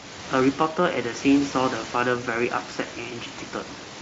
a reporter at the scene saw the father very upset and agitated